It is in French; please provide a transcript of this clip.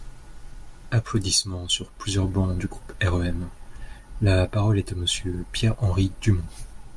(Applaudissements sur plusieurs bancs du groupe REM.) La parole est à Monsieur Pierre-Henri Dumont.